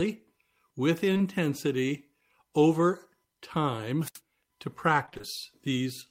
with intensity over time to practice these